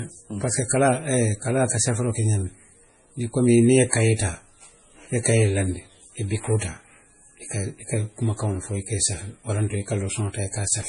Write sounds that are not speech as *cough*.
parisiko kalaa, *hesitation* kalaa i ka safeeroo ke ňaamiŋ, komi niŋ i ye kayee taa, i ye kayee laandi, i ye bikoo taa, i ka, i ka kumakaŋolu fo, i ka i safee, waranto i ka losoŋo taa i ka a safee.